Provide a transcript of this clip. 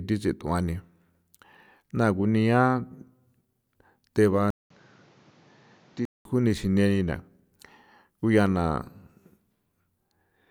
thi tsjetuani na kunia theba thi thejuxine ni na ko ncha na